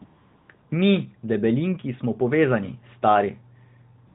Mi, debelinki, smo povezani, stari.